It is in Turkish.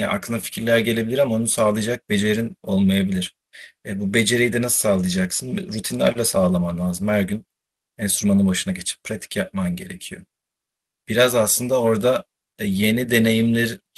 yani aklına fikirler gelebilir ama onu sağlayacak becerin olmayabilir. E, bu beceriyi de nasıl sağlayacaksın? Rutinlerle sağlaman lazım. Her gün enstrümanın başına geçip pratik yapman gerekiyor. Biraz aslında orada e, yeni deneyimlere